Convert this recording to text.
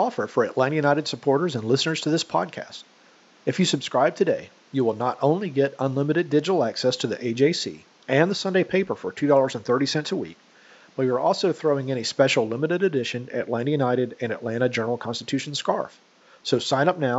offer for Atlanta United supporters and listeners to this podcast. If you subscribe today, you will not only get unlimited digital access to the AJC and the Sunday paper for $2.30 a week, but you're also throwing in a special limited edition Atlanta United and Atlanta Journal Constitution scarf. So sign up now